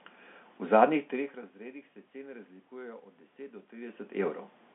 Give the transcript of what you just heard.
V zadnjih treh razredih se cene razlikujejo od deset do trideset evrov.